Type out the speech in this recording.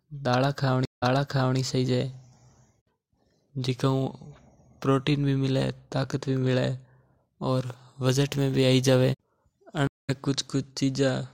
दाल खावनी चाहिजे वणामे प्रोटीन ज्यादा हवे और बजट में आई जावे। अणामे अलग अलग